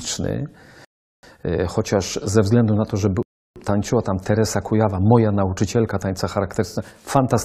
techniczny, E, chociaż ze względu na to, że tańczyła tam Teresa Kujawa, moja nauczycielka tańca charakterystyczna, fantastyczna